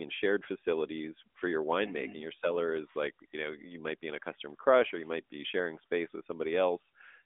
in shared facilities for your winemaking mm-hmm. your cellar is like you know you might be in a custom crush or you might be sharing space with somebody else